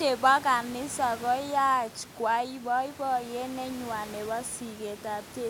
chebo kanisa koyaach kwai boiboyet nenywa nebo siket ab cheiso